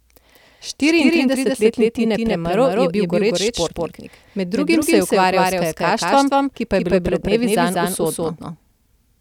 Štiriintridesetletni Tine Premrl je bil goreč športnik, med drugim se je ukvarjal s kajakaštvom, ki pa je bilo pred dnevi zanj usodno.